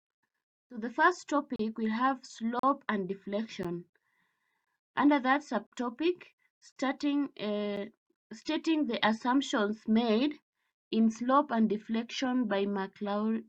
So the first topic will have slope and deflection. Under that subtopic, starting uh, stating the assumptions made in slope and deflection by Macaulay's,